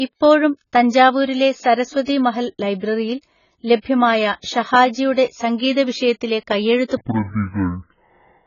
ഇപ്പോഴും തഞ്ചാവൂരിലെ സരസ്വതി മഹൽ ലൈബ്രറിയിൽ ലഭ്യമായ ഷഹാജിയുടെ സംഗീതവിഷയത്തിലെ കയ്യെഴുത്തുപ്രതികൾ